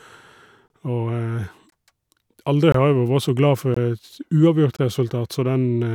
Og aldri har jeg vel vore så glad for et uavgjort-resultat som den